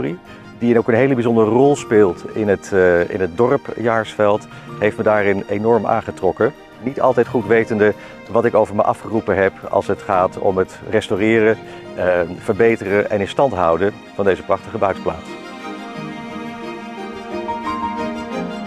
die ook een hele bijzondere rol speelt in het, uh, in het dorp Jaarsveld, heeft me daarin enorm aangetrokken. Niet altijd goed wetende wat ik over me afgeroepen heb als het gaat om het restaureren, eh, verbeteren en in stand houden van deze prachtige buitenplaats.